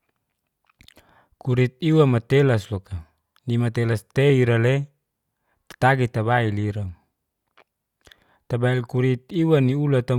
Kurit iwa matelas loka nimatelas tei ira 'le tatagi tabail ira. Tabail kulit iwa niulat'a